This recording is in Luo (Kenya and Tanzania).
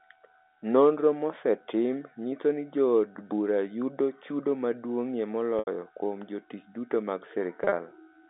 Nonro mosetim nyiso ni jood bura yudo chudo maduong'ie moloyo kuom jotich duto mag sirkal.